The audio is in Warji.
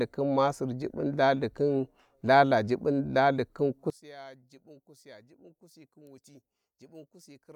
khin Masir, Jubbunchachi khin Chalks, Jubbun Chalhi khin kusiya, Jubbun kusiya Jubbun kusi khin with, Jublun kusi khin